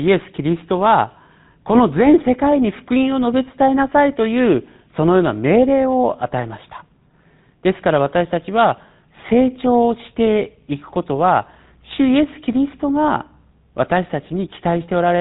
イエス・キリストはこの全世界に福音を述べ伝えなさいというそのような命令を与えましたですから私たちは成長していくことは主イエス・キリストが私たちに期待しておられ